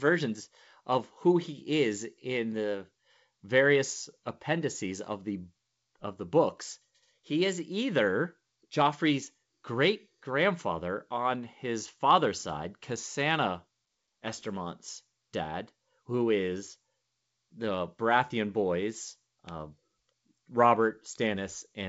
versions of who he is in the various appendices of the of the books he is either Joffrey's great grandfather on his father's side, Cassana Estermont's dad, who is the Baratheon boys, uh, Robert, Stannis, and